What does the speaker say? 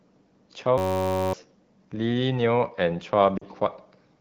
Charles Lily Neo and Chua Beng Huat